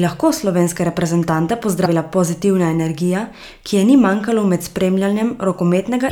lahko slovenske reprezentante pozdravila pozitivna energija, ki je ni manjkalo med spremljanjem rokometnega